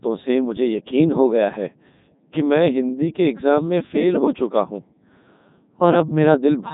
से मुझे यकीन हो गया है कि मैं हिंदी के एग्ज़ाम में फ़ेल हो चुका हूँ और अब मेरा दिल